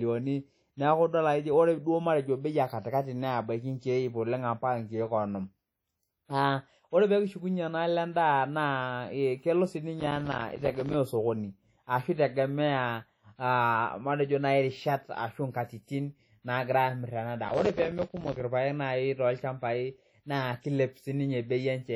milioni neaku matejo ore bei ekatikati na nkalifuni ip ambaka nkalifuni onom aa ore pelishukinye endaa na itegemea osokoni ashu rishat nagirai amir ena daa ore peaku meetae irpaek na kilep bei enye